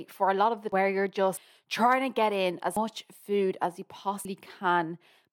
for a lot of the where you're just trying to get in as much food as you possibly can